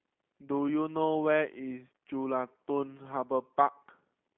do you know where is Jelutung Harbour Park